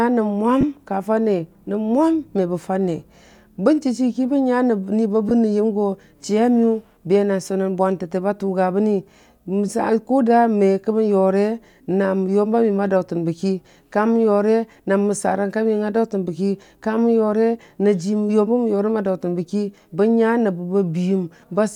nəb mʊam ka fanne nəb mwam me bə fanne, bən chii chii ki bən nya nii bə bən nya nəb go chiiya miyʊ bə na sʊnən bʊantətə ba tʊga bəni, kʊ da me kəmə yʊre na yomba məyəm a dautənbəki, ka bən nya nəbbə ba biyiim, ba